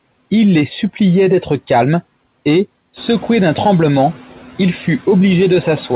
Il les suppliait d'être calmes ; et, secoué d'un tremblement, il fut obligé de s'asseoir.